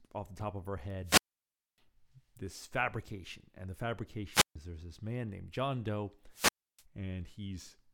off the top of her head this fabrication. And the fabrication is there's this man named John Doe, and he's